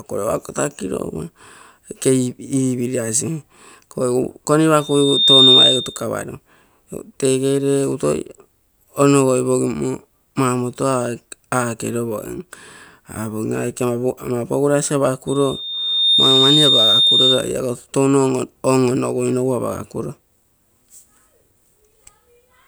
ako toako kirogupa aike ipiriasi. Iko egu konipakuigu touno maigo takaparo. Egu tege lee egu toi onogoipogimo manto aakerogim, apogigui aike ama pogurasi apakuso maumani apagakuro loigo touno on-onoguinogu apagakaro.